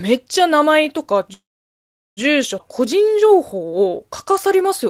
めっちゃ名前とか住所個人情報を書かされます